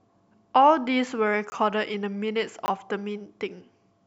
all these were recorded in the minutes of the meeting